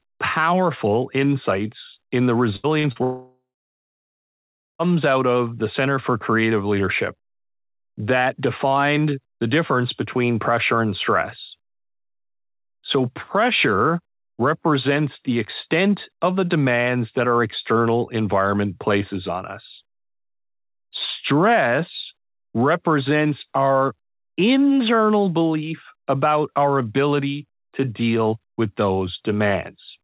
powerful insights in the resilience work comes out of the Center for Creative Leadership that defined the difference between pressure and stress. So, pressure represents the extent of the demands that our external environment places on us. Stress represents our internal belief about our ability to deal with those demands.